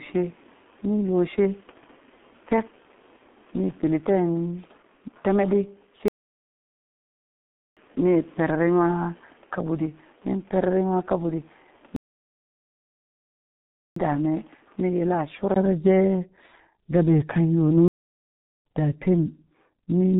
she min yoshe fek mi pili teen temetɗi she mi perere nwa kaɓutɗi min perere nwa kaɓutdi da me mi yila shurare jee gabe kan yo nunghi da tem, minne